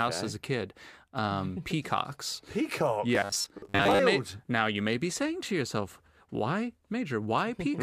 house as a kid. Um, peacocks. peacocks. Yes. Now wild. you may now you may be saying to yourself, why major? Why